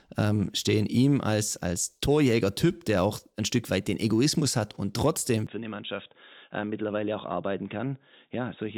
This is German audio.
ähm, stehen ihm als, als Torjäger-Typ, der auch ein Stück weit den Egoismus hat und trotzdem für eine Mannschaft äh, mittlerweile auch arbeiten kann, ja, solche,